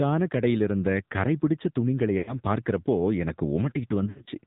கடையில இருந்த கறை பிடிச்ச துணிங்களை எல்லாம் பார்க்கறப்போ எனக்கு உமட்டிட்டு வந்துருச்சு